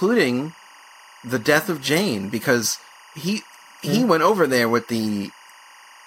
including the death of Jane because he he mm. went over there with the